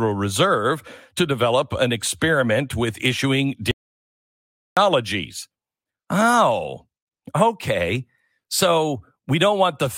Reserve to develop an experiment with issuing technologies. Oh, okay. So, we don't want the